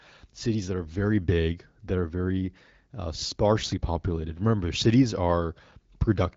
cities that are very big, that are very uh, sparsely populated. Remember, cities are productive